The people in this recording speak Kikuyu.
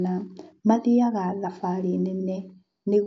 mathiaga thabarĩ nene